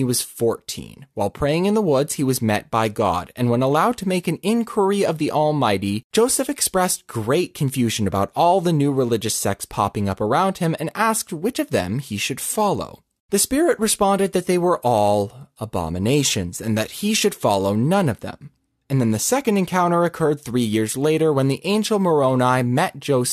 was 14. While praying in the woods, he was met by God, and when allowed to make an inquiry of the Almighty, Joseph expressed great confusion about all the new religious sects popping up around him and asked which of them he should follow. The Spirit responded that they were all abominations, and that he should follow none of them and then the second encounter occurred three years later when the angel Moroni met Joseph